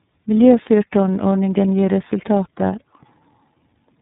Miljøfyrtårn-ordningen gir resultater.